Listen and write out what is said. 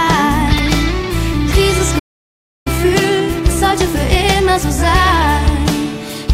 ein. Dieses Gefühl, sollte für immer so sein.